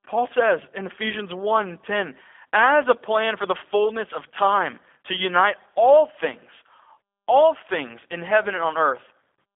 Paul says in Ephesians 10, as a plan for the fullness of time to unite all things, all things in heaven and on earth.